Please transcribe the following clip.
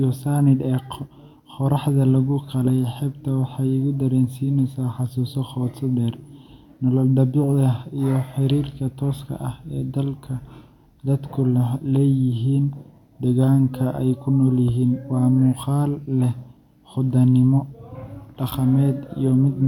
iyo sardines ee qoraxda lagu qalay xeebta waxay igu dareensiinaysaa xasuuso qoto dheer, nolol dabiici ah, iyo xiriirka tooska ah ee dadku la leeyihiin deegaanka ay ku nool yihiin. Waa muuqaal leh hodannimo dhaqameed iyo mid